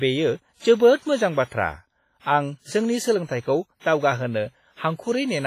बेयो जोबोद मोजां बाथ्रा! आं जोंनि सोलोंथायखौ दावगाहोनो हांखुरै नेना